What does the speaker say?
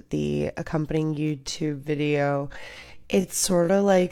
the accompanying YouTube video, it's sort of like